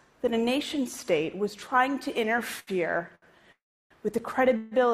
that a nation state was trying to interfere with the credibility